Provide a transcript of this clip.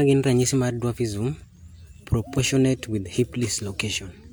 magin ranyisi mag Dwarfism, proportionate with hip dislocation?